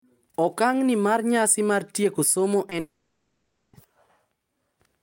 Okang` ni mar nyasi mar tieko somo en